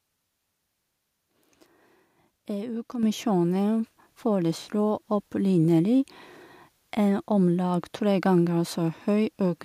EU-kommisjonen foreslo opprinnelig en omlag tre ganger så høy